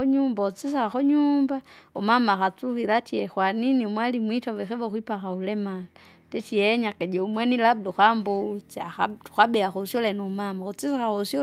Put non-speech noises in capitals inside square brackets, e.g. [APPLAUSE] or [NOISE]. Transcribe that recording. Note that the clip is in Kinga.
kunyumba usisaka kunyumba, umama akatuvila atie kwaini umwalimu ichove ikivoko ipaka ulemale. [NOISE] Nditie enyakiji umweni labda ukambutsya akabu tukabia kusyule numama ukutsiha usyule